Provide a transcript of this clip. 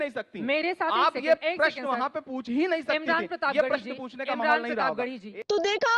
नहीं सकती मेरे साथ आप ये प्रश्न वहाँ पे पूछ ही नहीं सकती इमरान जी पूछने का माहौल नहीं तो देखा